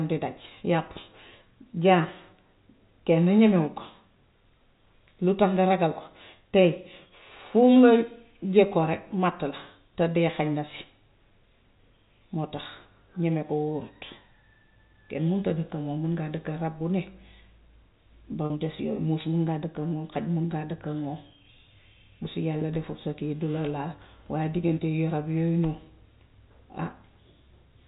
di daj yaak jaan kenn ñemewu ko. Lu tax nga ragal ko fum la jekkoo rekk màtt la, te dee xaj na si moo tax ñeme ko wóorut. Kenn mënta dëkk ak moom. Mun ngaa dëkk ak rab bu ne bam des yooy. Muus mën ngaa dëkk ak moom, xaj mën ngaa dëkk ak moom. Bu si yàlla deful sa kii du la laal. Waaye diggante rab yooyu moom,